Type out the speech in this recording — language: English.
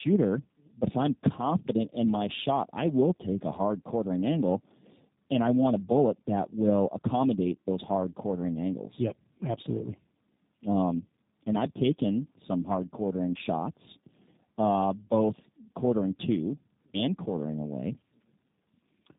shooter, but if I'm confident in my shot, I will take a hard quartering angle, and I want a bullet that will accommodate those hard quartering angles. Yep, absolutely. Um, and I've taken some hard quartering shots, uh, both quartering to and quartering away,